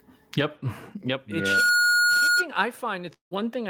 Yep. Yep. It yeah. ship, shipping I find it's one thing